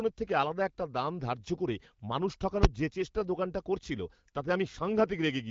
থেকে আলাদা একটা দাম ধার্য করে মানুষ ঠকানোর যে চেষ্টা দোকানটা করছিল, তাতে আমি সাঙ্ঘাতিক রেগে